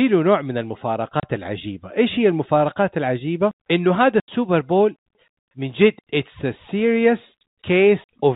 له نوع من المفارقات العجيبه ايش هي المفارقات العجيبه انه هذا السوبر بول من جد اتس سيريس كيس اوف